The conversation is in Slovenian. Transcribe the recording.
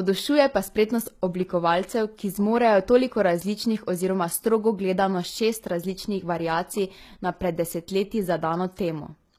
Navdušuje pa spretnost oblikovalcev, ki zmorejo toliko različnih oziroma strogo gledano šest različnih variacij na pred desetletji zadano temo.